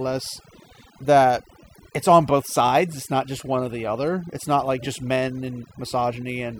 less that it's on both sides. It's not just one or the other. It's not like just men and misogyny and